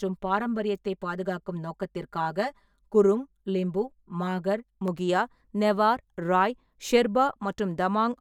பாரம்பரியத்தைப் பாதுகாக்கும் நோக்கத்திற்காக குருங், லிம்பு, மாகர், முகியா, நெவார், ராய், ஷெர்பா மற்றும் தமாங்